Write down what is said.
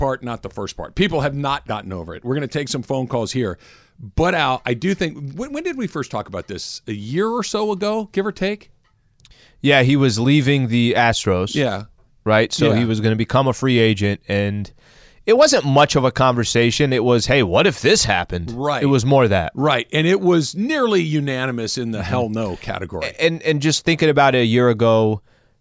part, not the first part. People have not gotten over it. We're going to take some phone calls here. But Al, I do think when, when, did we first talk about this? A year or so ago, give or take. Yeah, he was leaving the Astros. Yeah, right. So yeah. he was going to become a free agent, and it wasn't much of a conversation. It was, hey, what if this happened? Right. It was more that. Right. And it was nearly unanimous in the mm-hmm. hell no category. And and just thinking about it a year ago,